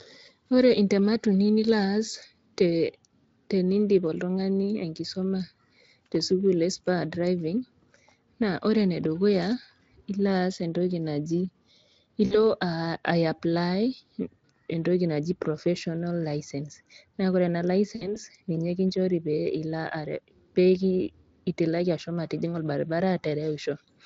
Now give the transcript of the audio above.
Ore intemat uni nilo aas oltung'ani nilo aas oltung'ani te sukuul e spur driving, naa ore ene dukuya naa ilo aas entoki naji, aiaplly entoki naji proffesional license naa ore ena licene ninye kinchori pee itilaki ashomo atijing'a olbaribara aterewisho.